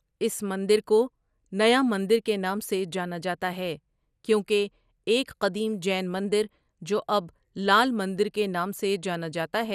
اس مندر کو نیا مندر کے نام سے جانا جاتا ہے، کیونکہ ایک قدیم جین مندر، جو اب لال مندر کے نام سے جانا جاتا